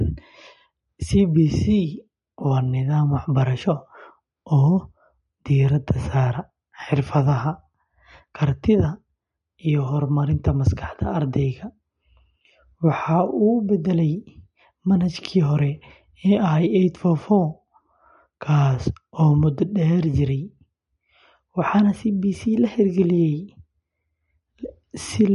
CBC waa nidaam waxbarasho oo diiradda saara xirfadaha, kartida, iyo horumarinta maskaxda ardayga. Waxa uu beddelay manhajkii hore ee eight-four-four, kaas oo muddo dheer jiray, waxaana CBC la hirgeliyey si